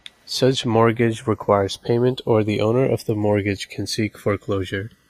Such mortgage requires payment or the owner of the mortgage can seek foreclosure.